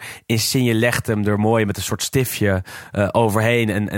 Insigne legt hem er mooi met een soort stiftje overheen en, en,